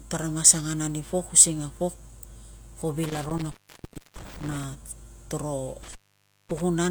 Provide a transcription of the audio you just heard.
tara mas angan ani apok using ko vil toro pukunan